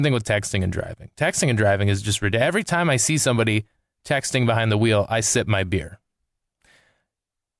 thing with texting and driving. Texting and driving is just ridiculous. Every time I see somebody texting behind the wheel, I sip my beer.